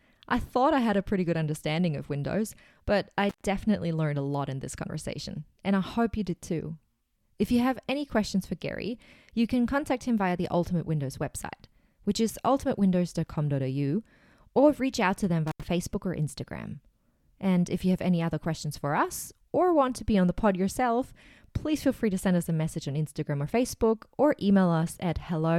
I thought I had a pretty good understanding of Windows, but I definitely learned a lot in this conversation, and I hope you did too. If you have any questions for Gary, you can contact him via the Ultimate Windows website, which is ultimatewindows.com.au, or reach out to them Facebook or Instagram. And if you have any other questions for us or want to be on the pod yourself, please feel free to send us a message on Instagram or Facebook or email us at hello